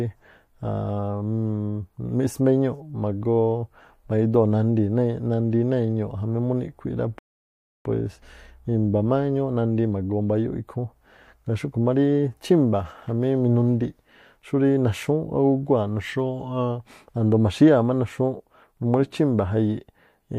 miꞌsmbaꞌ iñuu̱ꞌ, magoo ma̱gi̱ꞌdoo̱ nandii̱ náa̱ nandii náa̱ iñuu̱ꞌ jamí mú niꞌkhui̱ rá i̱mba̱ má ñúúꞌ nandii ma̱goo mba̱yóꞌ ikhúún, ngaa̱ xúꞌkhu̱ má rí chímba̱a̱ jamí minundii̱ꞌ xúrí naxúŋúu̱ꞌ ágúguáa̱ꞌ naxúŋúu̱ꞌ á a̱ndoo̱ mba̱xíyáa̱ má naxúŋúu̱ꞌ, murí chímba̱a̱ jayii̱ꞌ.